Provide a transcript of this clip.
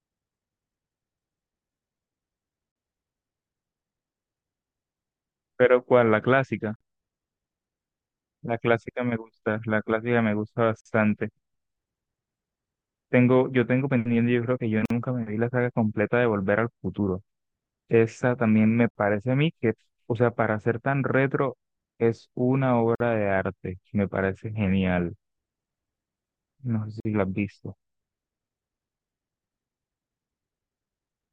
pero ¿cuál? La clásica. La clásica me gusta, la clásica me gusta bastante. Tengo, yo tengo pendiente, yo creo que yo nunca me vi la saga completa de Volver al Futuro. Esa también me parece a mí que, o sea, para ser tan retro, es una obra de arte. Me parece genial. No sé si la has visto.